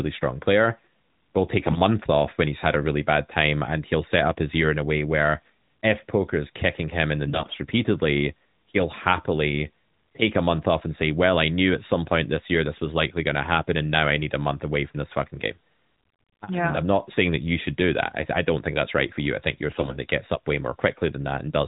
strong player will take a month off when he's had a really bad time and he'll set up his year in a way where if poker is kicking him in the nuts repeatedly, he'll happily take a month off and say, Well, I knew at some point this year this was likely going to happen and now I need a month away from this fucking game. Yeah. I'm not saying that you should do that. I, th- I, don't think that's right for you. I think you're someone that gets up way more quickly than that and does